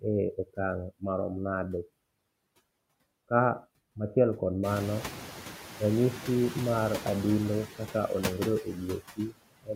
e okang' marom nade. Ka achiel kod mano, ranyisi mar adundo kaka onegore ogwechi en